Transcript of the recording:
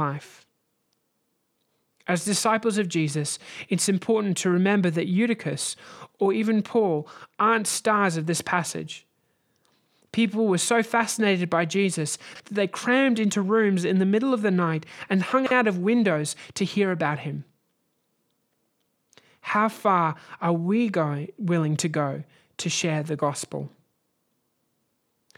life. As disciples of Jesus, it's important to remember that Eutychus or even Paul aren't stars of this passage. People were so fascinated by Jesus that they crammed into rooms in the middle of the night and hung out of windows to hear about him. How far are we going, willing to go to share the gospel?